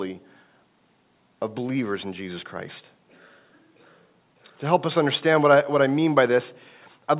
of believers in Jesus Christ. To help us understand what I, what I mean by this, I'd